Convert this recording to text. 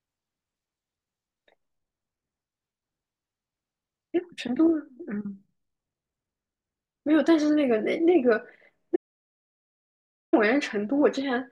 哎，成都嗯没有，但是那个那那个那是我人成都，我之前